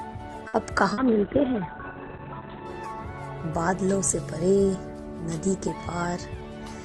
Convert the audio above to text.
अब कहा मिलते हैं बादलों से परे नदी के पार